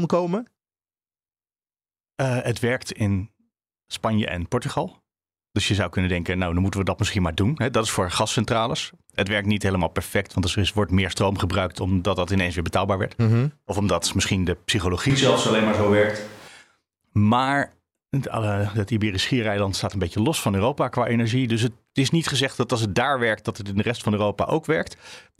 komen? Eh, het werkt in Spanje en Portugal. Dus je zou kunnen denken, nou dan moeten we dat misschien maar doen. dat is voor gascentrales. Het werkt niet helemaal perfect, want er wordt meer stroom gebruikt omdat dat ineens weer betaalbaar werd. Mhm. Of omdat misschien de psychologie zelfs alleen maar zo werkt. Maar eh, het Iberisch Schiereiland staat een beetje los van Europa qua energie. Dus het is niet gezegd dat als het daar werkt, dat het in de rest van Europa ook werkt.